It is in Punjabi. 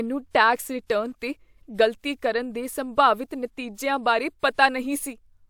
ਮੈਨੂੰ ਟੈਕਸ ਰਿਟਰਨ 'ਤੇ ਗ਼ਲਤੀ ਕਰਨ ਦੇ ਸੰਭਾਵਿਤ ਨਤੀਜਿਆਂ ਬਾਰੇ ਪਤਾ ਨਹੀਂ ਸੀ।